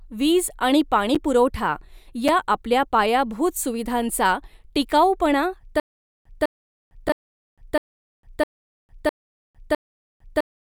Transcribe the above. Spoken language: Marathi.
वीज आणि पाणीपुरवठा या आपल्या पायाभूत सुविधांचा टिकावूपणा टाळण्यासाठी